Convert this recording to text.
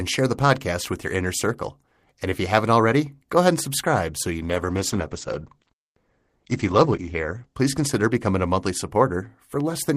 and share the podcast with your inner circle. And if you haven't already, go ahead and subscribe so you never miss an episode. If you love what you hear, please consider becoming a monthly supporter for less than